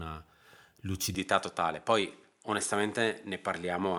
una lucidità totale. Poi onestamente ne parliamo